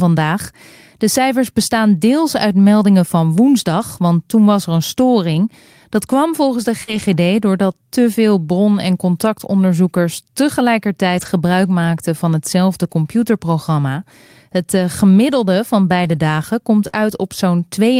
vandaag. De cijfers bestaan deels uit meldingen van woensdag, want toen was er een storing. Dat kwam volgens de GGD doordat te veel bron- en contactonderzoekers tegelijkertijd gebruik maakten van hetzelfde computerprogramma. Het eh, gemiddelde van beide dagen komt uit op zo'n